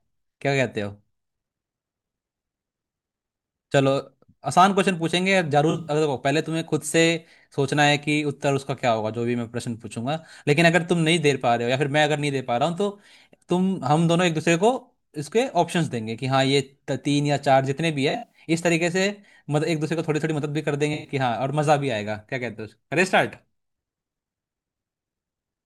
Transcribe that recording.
क्या कहते हो चलो आसान क्वेश्चन पूछेंगे जरूर अगर देखो पहले तुम्हें खुद से सोचना है कि उत्तर उसका क्या होगा जो भी मैं प्रश्न पूछूंगा लेकिन अगर तुम नहीं दे पा रहे हो या फिर मैं अगर नहीं दे पा रहा हूँ तो तुम हम दोनों एक दूसरे को इसके ऑप्शंस देंगे कि हाँ ये त- तीन या चार जितने भी है इस तरीके से मदद एक दूसरे को थोड़ी थोड़ी मदद भी कर देंगे कि हाँ और मज़ा भी आएगा क्या कहते हो करें स्टार्ट